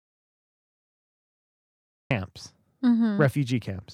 camps mm-hmm. refugee camps